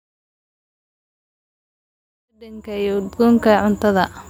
Dhirta xawaashka waxay kordhisaa dhadhanka iyo udgoonka cuntada.